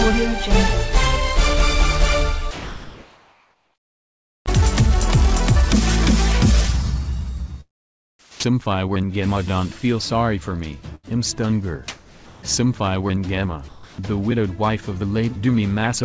Audio Jungle. Wengema don't feel sorry for me, I'm Stunger. Simphiwe Ngema, the widowed wife of the late Dumi Masilela,